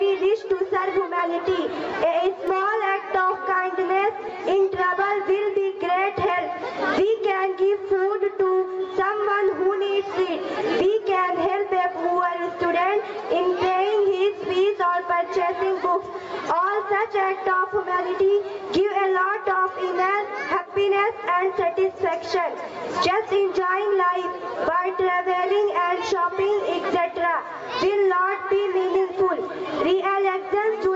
rich to serve humanity. A small act of kindness in trouble will be great help. We can give food to someone who needs it. We can help a poor student in paying his fees or purchasing books. All such acts of humanity give a lot of impact happiness and satisfaction, just enjoying life by traveling and shopping, etc. will not be meaningful. Real access to